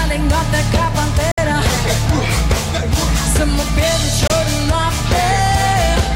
até capanteira Somos Pedro, choro no apê